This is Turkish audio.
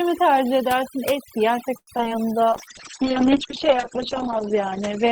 mi tercih edersin? Etsi gerçekten yanında yanına hiçbir şey yaklaşamaz yani ve